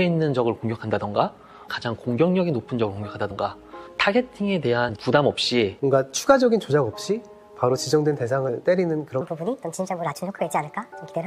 있는 적을 공격한다던가 가장 공격력이 높은 적을 공격하다던가 타겟팅에 대한 부담 없이 뭔가 추가적인 조작 없이 바로 지정된 대상을 때리는 그런 부분이 어떤 진입장벽을 낮추는 효과가 있지 않을까 좀 기대를